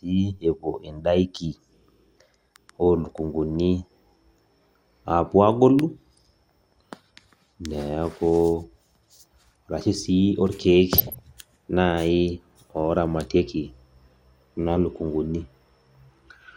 si epuo idaiki olukunkuni apuo agolu, neeku arashu si orkeek nai oramatieki kuna lukunkuni.